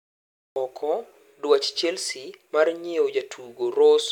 ooko dwach Chelsea mar nyiewo jatugo Ross